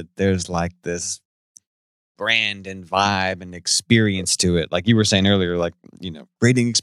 there's like this brand and vibe and experience to it. Like you were saying earlier, like you know, creating